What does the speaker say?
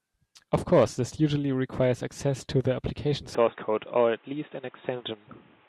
Of course, this usually requires access to the application source code (or at least an extension).